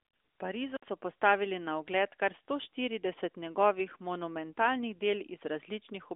V Parizu so postavili na ogled kar sto štirideset njegovih monumentalnih del iz različnih